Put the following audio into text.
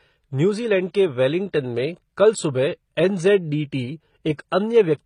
New Zealand के Wellington में कल सुबह, एनज़ेडडीटी एक अन्य व्यक्ति